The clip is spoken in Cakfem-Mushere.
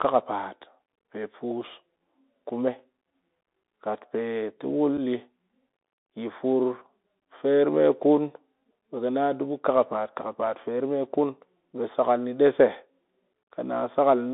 kaapaat pe pus kume kat pe ti wul di yi fur firmi kun ɓe kɨ na dubu kaapaat kaapaat firemikun bɨ sakal ni des ee, kɨ naa sakal